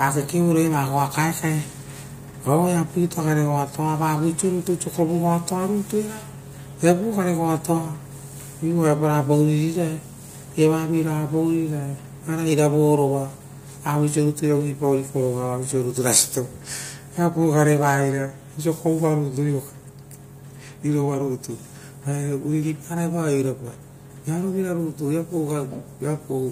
Va kekeoro eva goa kaekae. Au pitua kopu goatua rutua ita era veapaso garegoatoa iru oapa rapa uriri rae. Eva virapa urivirae eira goava va voisio riture uvuipoaei rasito, viapau garepa eira riro kovuva rutu eira, erova rutu, oia, uririparae oirapa vearo vira rutu, gae